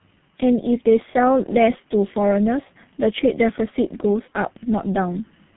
and if they sell less to foreigners the trade deficit goes up not down